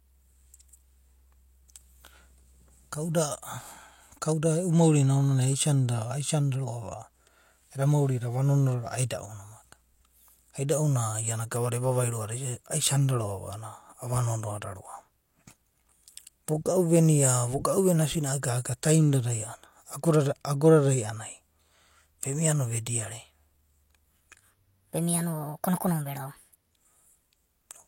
Kauda, kauda e’u maurinai aisanida. eda mauri da ava nonoa roa’va a’anana aida’u na, iana gava da evavaida roa’va a’anana ava noonoa roa’va. Voga’u venia, vogau venia sina’a gaga tam dadai, ago dadai a’anana vemia no vediare. vermia no konokono na verauna,